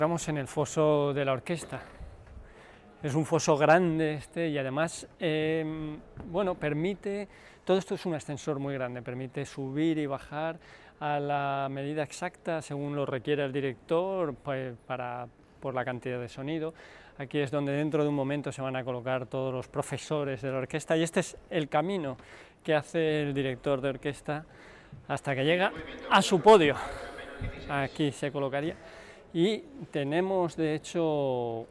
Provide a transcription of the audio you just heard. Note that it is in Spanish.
en el foso de la orquesta, es un foso grande este y además, em, bueno, permite, todo esto es un ascensor muy grande, permite subir y bajar a la medida exacta según lo requiere el director pues, para, por la cantidad de sonido. Aquí es donde dentro de un momento se van a colocar todos los profesores de la orquesta y este es el camino que hace el director de orquesta hasta que llega a su podio. Aquí se colocaría y tenemos de hecho